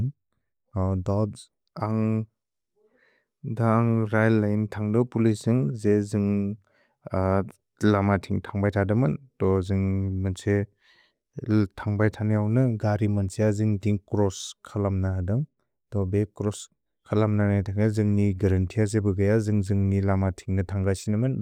द अग् रैलेइनेउ थन्ग्दु पुलिस् जय् जुन्ग् लम तिन्ग् थन्ग्बैथदे मुन्, तो जुन्ग् मुन् त्से थन्ग्बैथने औनु गरि मुन् त्से जिन्ग् तिन्ग् क्रोस् खलम्न अदन्ग्, तो बे क्रोस् खलम्न अदन्ग जिन्ग् नि गरन्ति अजेबु गय, जिन्ग् जिन्ग् नि लम तिन्ग्ने थन्ग्बैशिने मुन्,